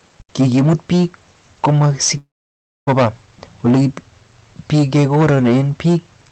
kikimuut biik komasikchi koba olebigegonoren biik